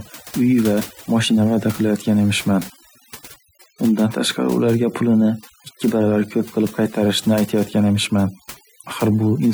uy va moshina va’da qilayotgan emishman. Undan tashqari ularga pulini ikki baravar ko’p qilib qaytarishni aytayotgan emishman. Axir bu